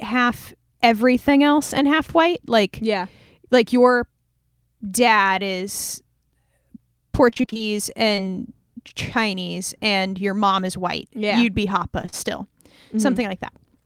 half everything else and half white like yeah like your dad is portuguese and chinese and your mom is white yeah you'd be hapa still mm-hmm. something like that